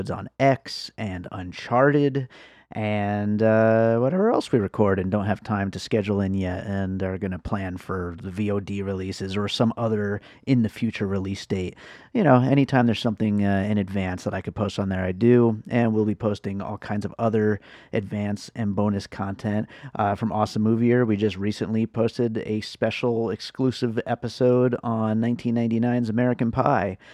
on X and Uncharted and uh, whatever else we record and don't have time to schedule in yet and are going to plan for the VOD releases or some other in the future release date. You know, anytime there's something uh, in advance that I could post on there, I do. And we'll be posting all kinds of other advance and bonus content uh, from Awesome Movie Year. We just recently posted a special exclusive episode on 1999's American Pie.